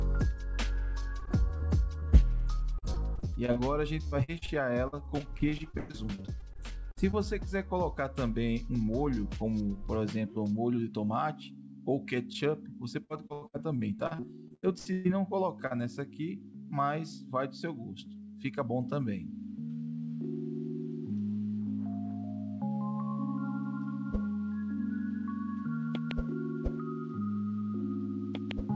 E agora a gente vai rechear ela com queijo e presunto. Se você quiser colocar também um molho, como por exemplo um molho de tomate ou ketchup, você pode colocar também, tá? Eu decidi não colocar nessa aqui, mas vai do seu gosto. Fica bom também.